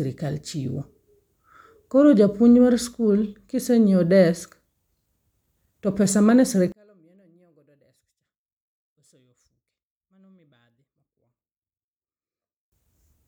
sirkal chiwo. Koro japuonj mar sikul ka isenyiewo desk, to pesa mane sirkal omiiye ni nyiew godo desk cha osoyo e ofuke. Mano mibadhi mokuongo.